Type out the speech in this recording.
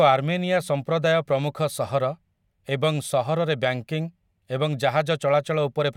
ଆର୍ମେନିଆସମ୍ପ୍ରଦାୟ ପ୍ରମୁଖ ସହର ଏବଂ ସହରରେ ବ୍ୟାଙ୍କିଙ୍ଗ୍‌‌ ଏବଂ ଜାହାଜ ଚଳାଚଳ ଉପରେ